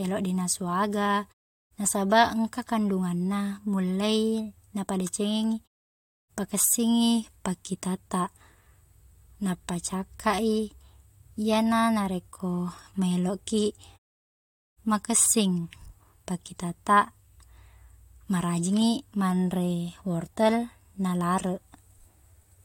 elo dinasu aga nasaba engka kandunganna mulle i napadeceng pakessingngi pakkitattaq nappacakka i iyena narekko maelokki makessing pakkitattaq marajingngi manre wortel na lareq